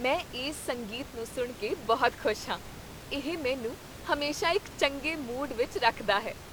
ਮੈਂ ਇਸ ਸੰਗੀਤ ਨੂੰ ਸੁਣ ਕੇ ਬਹੁਤ ਖੁਸ਼ ਹਾਂ। ਇਹ ਮੈਨੂੰ ਹਮੇਸ਼ਾ ਇੱਕ ਚੰਗੇ ਮੂਡ ਵਿੱਚ ਰੱਖਦਾ ਹੈ।